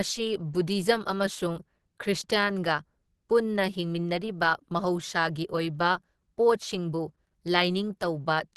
ꯃꯁꯤ ꯕꯨꯙꯤꯖꯝ ꯑꯃꯁꯨꯡ ꯈ꯭ꯔꯤꯁꯇ꯭ꯌꯥꯟꯒ ꯄꯨꯟꯅ ꯍꯤꯡꯃꯤꯟꯅꯔꯤꯕ ꯃꯍꯧꯁꯥꯒꯤ ꯑꯣꯏꯕ ꯄꯣꯠꯁꯤꯡꯕꯨ ꯂꯥꯏꯅꯤꯡ ꯇꯧꯕ